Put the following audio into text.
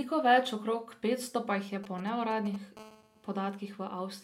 več, okrog petsto, pa jih je po neuradnih podatkih v